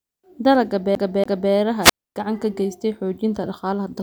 Dalagga beeraha gacan ka geysta xoojinta dhaqaalaha